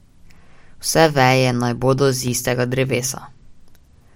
Vse veje naj bodo z istega drevesa.